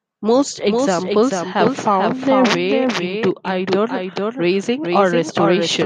Most examples have found their way into either racing or restoration.